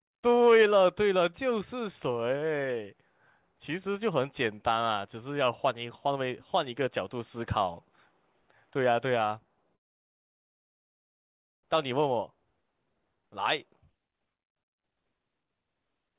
对了，对了，就是水。其实就很简单啊，只是要换一换位换一个角度思考。对呀，对呀。到你问我，来，